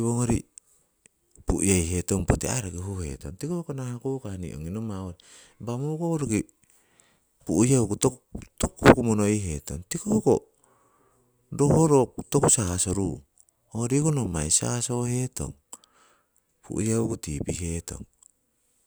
Tiwongori pu'yeihetong poti aii roki huhetong tiko hoko nah tukah, nii ongi nommai owori. Impah mokoworigi pu'yeuku tokuko huku monoihetong tiko hoko ro toku sasorun, horiku nommai sasohetong pu'yeuku tii pihetong.